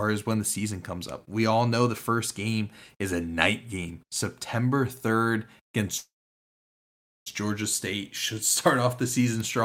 as when the season comes up. We all know the first game is a night game. September 3rd against Georgia State should start off the season strong